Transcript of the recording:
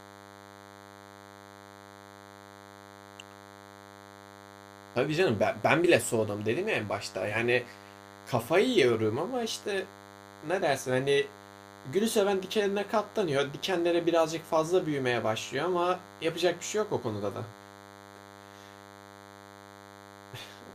Tabii canım ben, ben bile soğudum dedim ya en başta. Yani kafayı yiyorum ama işte ne dersin hani gülü seven dikenine katlanıyor. Dikenlere birazcık fazla büyümeye başlıyor ama yapacak bir şey yok o konuda da.